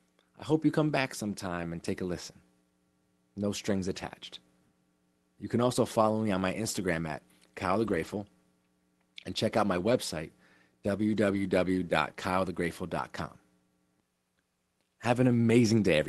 I hope you come back sometime and take a listen. No strings attached. You can also follow me on my Instagram at Kyle the Grateful and check out my website, www.kylethegrateful.com. Have an amazing day,